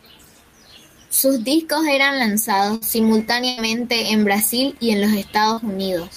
Sus discos eran lanzados simultáneamente en Brasil y en los Estados Unidos.